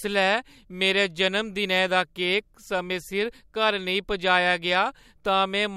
जिसलै मेरे जनम-दिनै दा केक समें सिर घर नेईं पजाया गेआ तां मैं